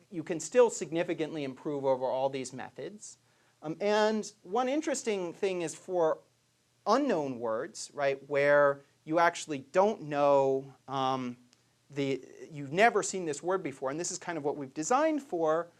you can still significantly improve over all these methods. Um, and one interesting thing is for unknown words, right, where you actually don't know um, the, you've never seen this word before, and this is kind of what we've designed for,